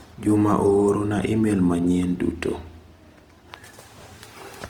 Juma oorona imel manyien duto.